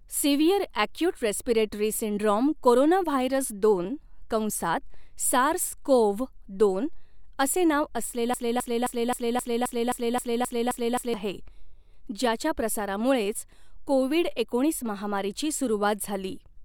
Severe acute respiratory syndrome coronavirus दोन कंसात SARS CoV दोन असे नाव असलेला आहे, ज्याच्या प्रसारामुळेच कोविड एकोणीस महामारीची सुरुवात झाली.